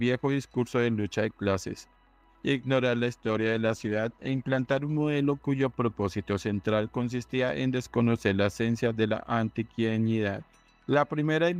viejo discurso de lucha de clases, ignorar la historia de la ciudad e implantar un modelo cuyo propósito central consistía en desconocer la esencia de la antiquiñidad. La primera